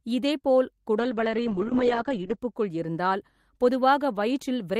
இதேபோல், குடல்வளரி முழுமையாக இடுப்புக்குள் இருந்தால், பொதுவாக வயிற்றில்